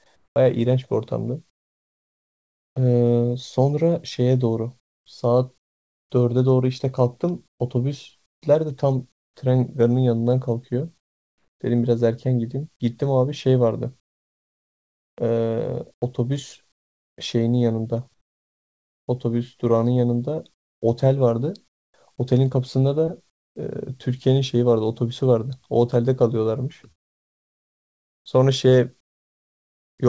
Bayağı iğrenç bir ortamdı. Ee, sonra şeye doğru saat Dörde doğru işte kalktım. Otobüsler de tam tren garının yanından kalkıyor. Dedim biraz erken gideyim. Gittim abi şey vardı. Ee, otobüs şeyinin yanında. Otobüs durağının yanında otel vardı. Otelin kapısında da e, Türkiye'nin şeyi vardı. Otobüsü vardı. O otelde kalıyorlarmış. Sonra şey